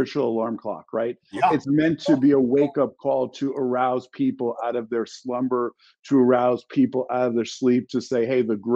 alarm clock, right? Yeah. It's meant to be a wake up call to arouse people out of their slumber, to arouse people out of their sleep, to say, hey, the